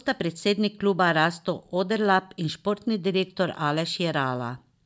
sta predsednik kluba Rasto Oderlap in športni direktor Aleš Jerala.